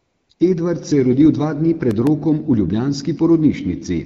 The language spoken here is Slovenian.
Edvard se je rodil dva dni pred rokom v ljubljanski porodnišnici.